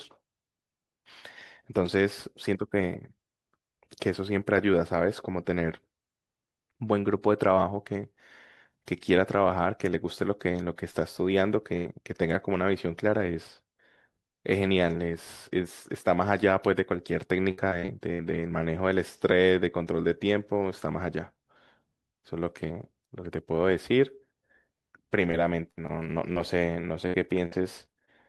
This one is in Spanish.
Entonces siento que, que eso siempre ayuda, ¿sabes? Como tener un buen grupo de trabajo que, que quiera trabajar, que le guste lo que, lo que está estudiando, que, que tenga como una visión clara es, es genial, es, es, está más allá pues de cualquier técnica de, de, de manejo del estrés, de control de tiempo, está más allá. Eso es lo que, lo que te puedo decir. primeramente. No, no, no sé, no sé qué pienses,